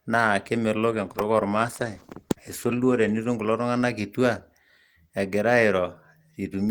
naa kemelok enkutuk ormaasai aisul duo tenitum kulo tung'anak kituak, egira airo eitumia